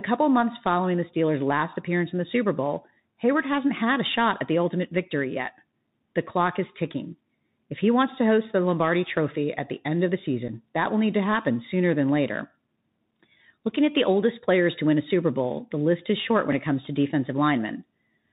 couple months following the Steelers' last appearance in the Super Bowl, Heyward hasn't had a shot at the ultimate victory yet. The clock is ticking. If he wants to host the Lombardi Trophy at the end of the season, that will need to happen sooner than later. Looking at the oldest players to win a Super Bowl, the list is short when it comes to defensive linemen.